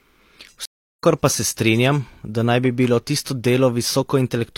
Vsekakor pa se strinjam, da naj bi bilo tisto delo visoko